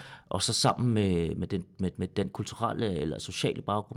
og så sammen med, med, den, med, med den kulturelle eller sociale baggrund,